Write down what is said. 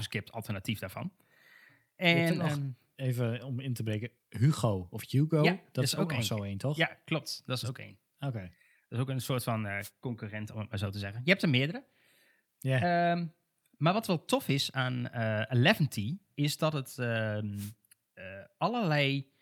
JavaScript alternatief daarvan. En ehm, even om in te breken, Hugo of Hugo, dat is ook, ook zo één, toch? Ja, klopt. Dat is ook één. Oké. Dat is ook een soort van eh, concurrent, om het maar zo te zeggen. Je hebt er meerdere. Ja. Ehm, maar wat wel tof is aan uh, eh, Eleventy, is dat het ehm, eh, allerlei